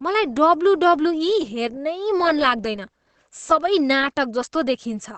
मलाई डब्ल्युडब्ल्युई हेर्नै मन लाग्दैन, सबै नाटकजस्तो देखिन्छ।